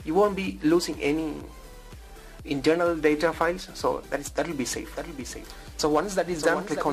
you won't be losing any internal data files so that is that will be safe. So once that is done, click on